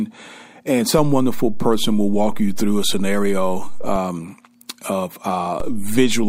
and some wonderful person will walk you through a scenario um, of uh,